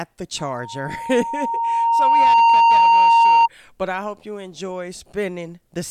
the charger. so we had to cut that one short. But I hope you enjoy spending the